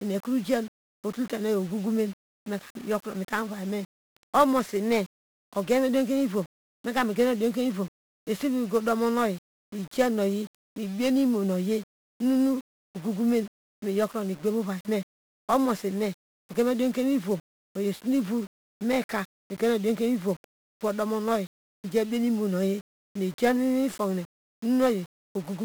eni ekrojan omosime ogenme diom